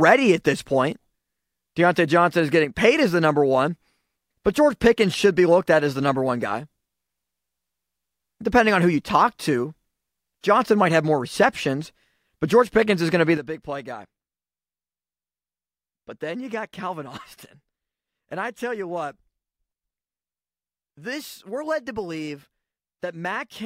already at this point. Diontae Johnson is getting paid as the number one, but George Pickens should be looked at as the number one guy. Depending on who you talk to, Johnson might have more receptions, but George Pickens is going to be the big play guy. But then you got Calvin Austin. And I tell you what, this we're led to believe that Matt